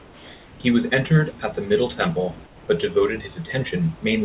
He was entered at the Middle Temple, but devoted his attention mainly